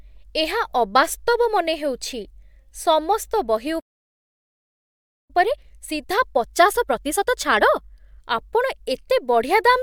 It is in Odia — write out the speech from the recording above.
ଏହା ଅବାସ୍ତବ ମନେହେଉଛି, ସମସ୍ତ ବହି ଉପରେ ସିଧା ପଚାଶ ପ୍ରତିଶତ ଛାଡ଼! ଆପଣ ଏତେ ବଢ଼ିଆ